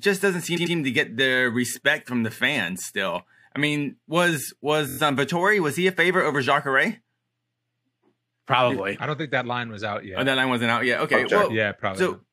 just doesn't seem to get the respect from the fans still. I mean, was was um, Vettori was he a favorite over Jacare? Probably. I don't think that line was out yet. Oh, that line wasn't out yet. Okay. Oh, well, yeah, probably. So,